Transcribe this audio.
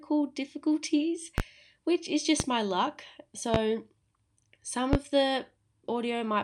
difficulties, which is just my luck. So, some of the audio might